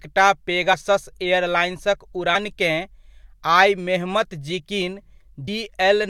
टा पेगासस एयरलाइनक उड़ानकेँ, आइ मेहमत जीकिन जी.एल